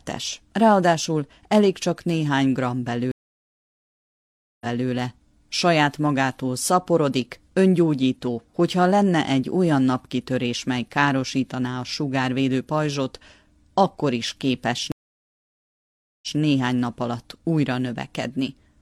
ráadásul elég csak néhány gram belőle. Saját magától szaporodik, öngyógyító, hogyha lenne egy olyan napkitörés, mely károsítaná a sugárvédő pajzsot, akkor is képes néhány nap alatt újra növekedni.